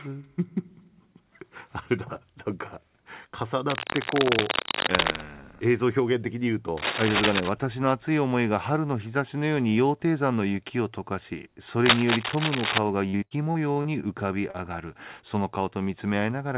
あれだなんか重なってこう、えー、映像表現的に言うと解説がね私の熱い思いが春の日差しのように羊蹄山の雪を溶かしそれによりトムの顔が雪模様に浮かび上がるその顔と見つめ合いながら